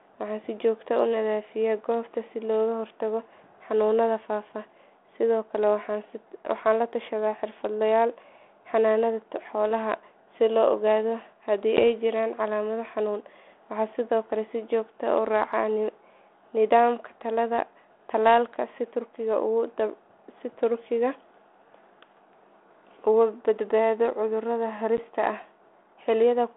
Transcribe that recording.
waxan sijogta ahh unadhafiya gobta si loga hortago xanunadha fafa, sidhokale waxan latashadha xerfad layal xananadha xolaha si loogadho hadii ey jiran calamadho xanun, waxa sidhokale si jogta ahh uraca nidhamka talalka si turkiga uga badbadho cudguradha halista ahh, xiliyadha